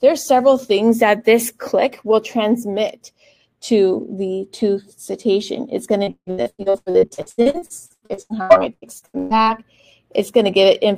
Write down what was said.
There's several things that this click will transmit to the tooth cetacean. It's going to give it a feel for the distance based on how long it takes to come back. It's going to give it info